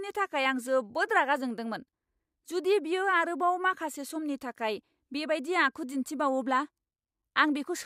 थाखाय आं जोबोद रागा जोंदोंमोन। जुदि बियो आरोबाव माखासे समनि थाखाय बेबायदि आखु दिन्थिबावोब्ला, आं बिखौ